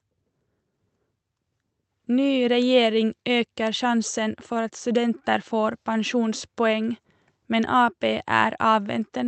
Ny regjering øker sjansen for at studenter får pensjonspoeng, men Ap er avventende.